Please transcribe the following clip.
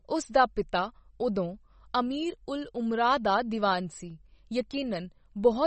ਉਸ ਦਾ ਪਿਤਾ ਉਦੋਂ ਅਮੀਰ ਉਲ ਉਮਰਾ ਦਾ ਦੀਵਾਨ ਸੀ, ਯਕੀਨਨ ਬਹੁਤਾ